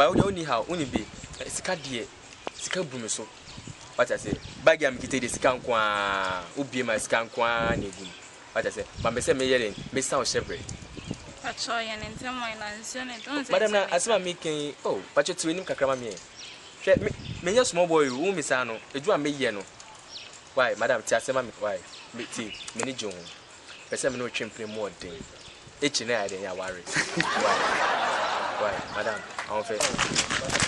báwo jẹ́ òní ha òní bi eh, sika diẹ sika bu mi so wàtí ase báàgì àmì kìtẹ́ de sika nkwaa ó bìí ma sika nkwaa na egu mu wata sɛ mampɛ sɛ meyɛ den mesa wo hyɛbrɛ madam na asɛm a mekɛi o oh, pakyɛ tiw anim kakra ma meɛ hwɛ menyɛ small boy o womi saa no ɛdwu a meyɛ no wae madam te asɛm a me wae ti mene gye ho pɛ sɛ mene wotwe mpene mu ɔden ɛkyi ne ayɛ den yɛ aware wae